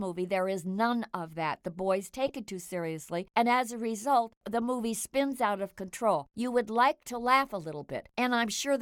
movie, there is none of that. The boys take it too seriously. And as a result, the movie spins out of control. You would like to laugh a little bit. And I'm sure